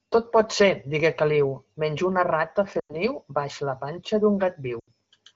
Tot pot ser, digué Caliu, menys una rata fer niu baix la panxa d'un gat viu.